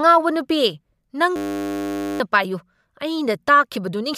ꯑꯉꯥꯎꯕ ꯅꯨꯄꯤ꯫ ꯅꯪꯒꯤ ꯄꯥꯏꯌꯨ꯫ ꯑꯩꯅ ꯇꯥꯛꯈꯤꯕꯗꯨ